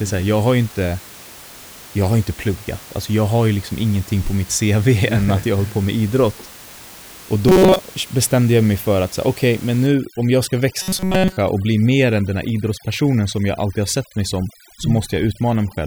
är så här, jag har ju inte, jag har inte pluggat. Alltså jag har ju liksom ingenting på mitt CV än att jag höll på med idrott. Och då bestämde jag mig för att, okej, okay, men nu om jag ska växa som människa och bli mer än den här idrottspersonen som jag alltid har sett mig som, så mm. måste jag utmana mig själv